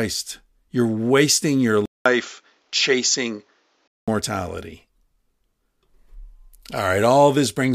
you're wasting your life chasing immortality. All right, all this brings